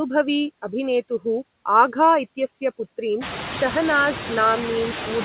अनुभवी अभिनेतुः आघा इत्यस्य पुत्रीं शाहनाज् नाम्नीम्